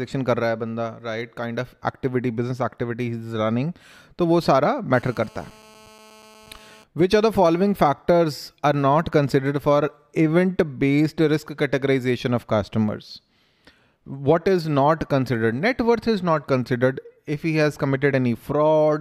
कर रहा है बंदा right kind of activity business activity is running तो वो सारा मैटर करता है which are the following factors are not considered for event based risk categorization of customers what is not considered net worth is not considered if he has committed any fraud